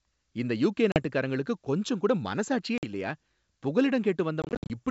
இந்த யுகே நாட்டுக்காரங்களுக்கு கொஞ்சங்கூட மனசாட்சி இல்லையா, புகலிடம் கேட்டு வந்தவங்கள இப்படி